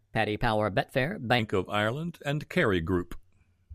Paddy Power Betfair, Bank of Ireland and Kerry Group.